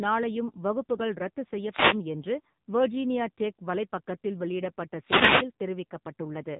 நாளையும் வகுப்புகள் ரத்து செய்யப்படும் என்று வெர்ஜீனியா டெக் வலைப்பக்கத்தில் வெளியிடப்பட்ட செய்தியில் தெரிவிக்கப்பட்டுள்ளது.